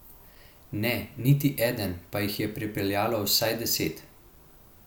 Ne, niti eden, pa jih je pripeljalo vsaj deset.